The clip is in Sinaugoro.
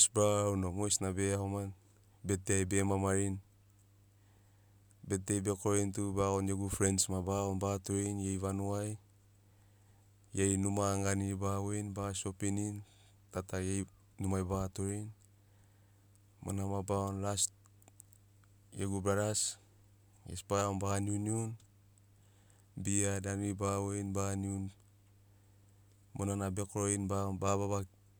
brown o mogesina bege iagomani betdei ai bege ma marini betdei bekorini tu baiagoni gegu frens ma ba iagoni ba torerini geri vanugai ger numa gani ganiri baga voini baga shopinini ta ta geri numai baga torereini monai ma ba iagoni last gegu bradas gesi baga iagoni baga niuniuni bia danuri baga voini baga niuni monana bekorini baga iagoni baga gani